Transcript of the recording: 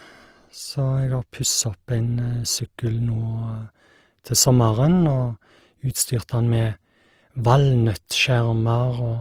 Så jeg har pussa opp en sykkel nå til sommeren, og utstyrt han med valnøtt-skjermer, og...